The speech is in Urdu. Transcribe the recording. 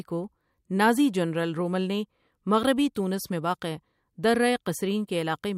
کونازی جنرل رومل نے مغربی تونس میں واقع درۂ قصرین کے علاقے